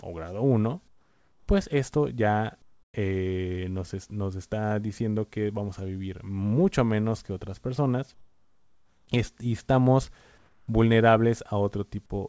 o grado 1, pues esto ya eh, nos, está diciendo que vamos a vivir mucho menos que otras personas y estamos vulnerables a otro tipo